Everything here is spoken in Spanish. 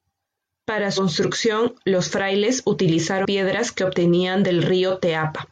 Para construcción los frailes utilizaron piedras que obtenían del río Teapa.